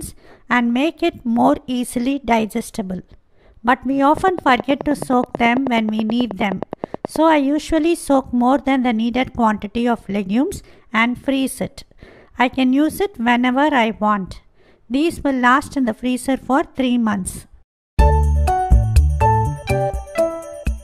and make it more easily digestible. But we often forget to soak them when we need them. So I usually soak more than the needed quantity of legumes and freeze it. I can use it whenever I want. These will last in the freezer for 3 months.